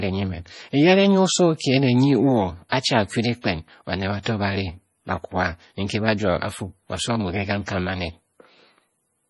nyi men eyare nyi oso o-kyi o ene nyi wo a chi a Kyu dyikpen baned bato ba ri ba kwa. nki nki a juo ba fuu. oso mu ke Kang Kang baned